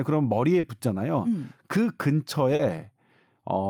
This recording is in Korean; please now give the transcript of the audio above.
그럼 머리에 붙잖아요. 음. 그 근처에 어,